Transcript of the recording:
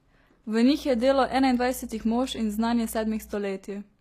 V njih je delo enaindvajsetih mož in znanje sedmih stoletij.